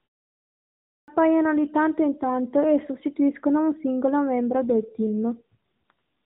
Appaiono di tanto in tanto e sostituiscono un singolo membro del Team.